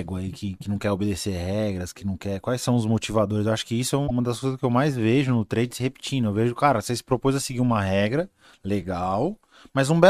ego aí que, que não quer obedecer regras, que não quer. Quais são os motivadores? Eu acho que isso é uma das coisas que eu mais vejo no trade se repetindo. Eu vejo, cara, você se propôs a seguir uma regra, legal, mas um